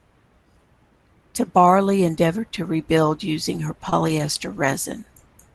Tabarly endeavoured to rebuild her using polyester resin.